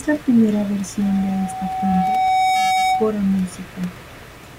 la primera versión de esta fuente que incorpora música.